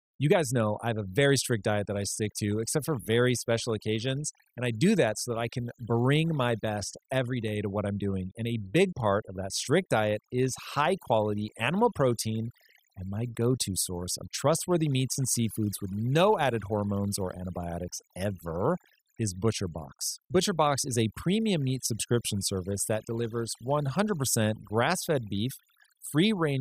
you guys know I have a very strict diet that I stick to, except for very special occasions. And I do that so that I can bring my best every day to what I'm doing. And a big part of that strict diet is high quality animal protein and my go to source of trustworthy meats and seafoods with no added hormones or antibiotics ever is ButcherBox. ButcherBox is a premium meat subscription service that delivers 100% grass fed beef, free range